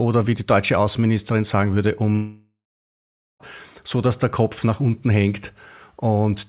oder wie die deutsche Außenministerin sagen würde, um so dass der Kopf nach unten hängt und